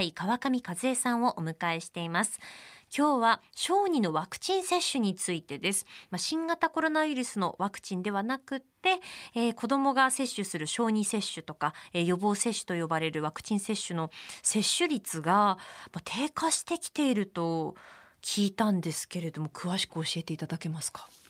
医、川上和江さんをお迎えしています。今日は小児のワクチン接種についてです。まあ、新型コロナウイルスのワクチンではなくて、えー、子供が接種する小児接種とか、えー、予防接種と呼ばれるワクチン接種の接種率が、まあ、低下してきていると聞いたんですけれども、詳しく教えていただけますか